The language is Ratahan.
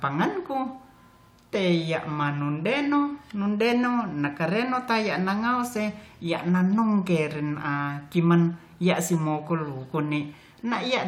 pangan ku teiya mamundeno nundeno na kareno kaya nangaose ya nanum keren a kimen ya simokolu kune na iya